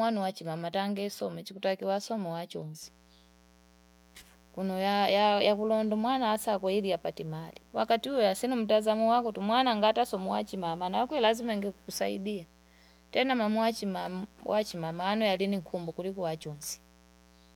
Mwanu wachi mama tangesome. Chikutake wasoma wachonzi. Kuno ya- yae kulondo. Mwanu asaku ili yapatimali. Wakatuwea, sinumtaza mwaku. Mwanu angataso mwanu wachi mama. Na huko ilazima nge kusaidia. Tena mwanu wachi mama. Ano yae alinikumbu kuliku wachonzi.